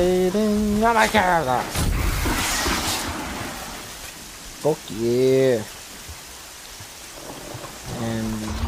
waiting. Oh my god! Fuck yeah. And